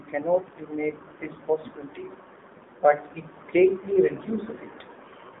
cannot eliminate this possibility, but it greatly reduces it.